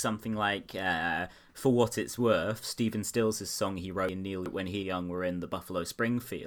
something like. Uh, for what it's worth, Stephen Stills' song he wrote when he and Neil Young were in the Buffalo Springfield,